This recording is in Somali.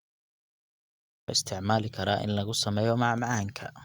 isticmaali karaa in lagu sameeyo macmacaanka.